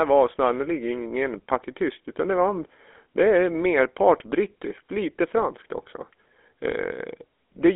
var sannerligen ingen packe tyskt, utan det var en, det är merpart brittiskt, lite franskt också. Eh, det